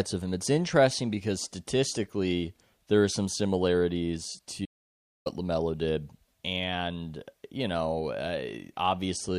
of him. It's interesting because statistically, there are some similarities to what LaMelo did. And, you know, uh, obviously